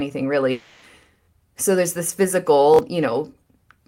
anything really. So there's this physical, you know,